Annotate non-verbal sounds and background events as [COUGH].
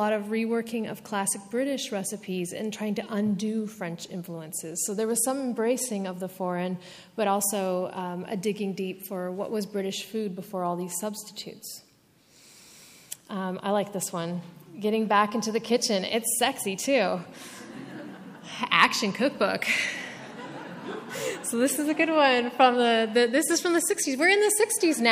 lot of reworking of classic British recipes and trying to undo French influences. So there was some embracing of the foreign, but also um, a digging deep for what was British food before all these substitutes. Um, I like this one. Getting back into the kitchen. It's sexy too. [LAUGHS] Action cookbook. [LAUGHS] so this is a good one from the, the, this is from the 60s we're in the 60s